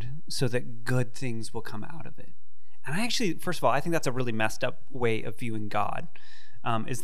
so that good things will come out of it. And I actually, first of all, I think that's a really messed up way of viewing God. Um, is